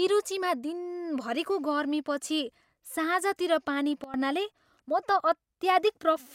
तिरुचीमा दिनभरीको गर्मीपछि साँझतिर पानी पर्नाले म त अत्याधिक